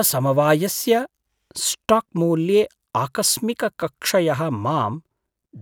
स्वसमवायस्य स्टाक्मूल्ये आकस्मिकक्षयः मां